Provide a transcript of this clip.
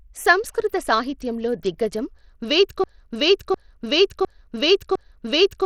సంస్కృత సాహిత్యంలో దిగ్గజం వేద్